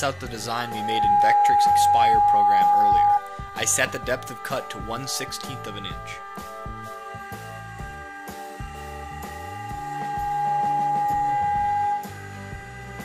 out the design we made in Vectric's Aspire program earlier. I set the depth of cut to 1 16th of an inch.